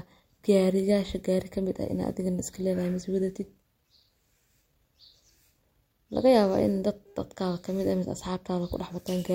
gawiyasha gaari ka mid ah inaad iska leedahay misee wadatid. Laga yaabaa in dad dadkaaga ka mid ah ama asxaabtaada ku dhex wataan